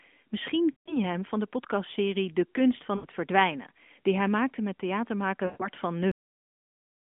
Misschien je hem van de podcastserie De Kunst van het Verdwijnen, die hij maakte met theatermaker Bart van Nuffelen.